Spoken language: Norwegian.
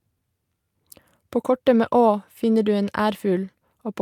På kortet med Å, finner du en ærfugl, og